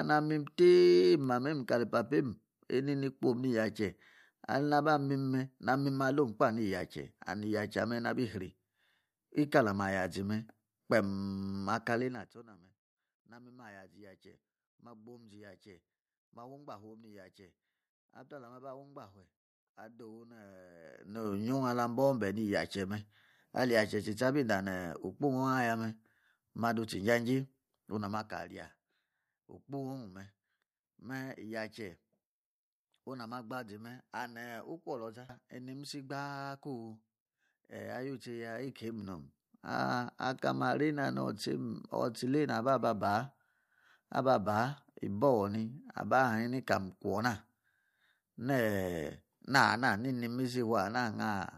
na mim tiemamiem kali papiem eni ni kwum ni yache ali. Naba mim mme, na mim alumm ni yache and yache ameh nabi ri, nikali mayazi mme kpeem aka lina atsorna mme na mim ayazi yache, maa gboam ni yache after ma ba awu-ingbafe adi ne ingbafe bumbe ni yache me. Ali yache tsi-tsi abi nano okpule ayia ma dutsi injajei okpu-on mee yache oname agba zime and ukru oloza inimisi gbaa ko alu tse ya ikiem nom ha! Ha kami arenaa notsiemm, otsa ile na ba baa aba baa ooni nim kam kwuna nai na ahana inimisi iyabakwor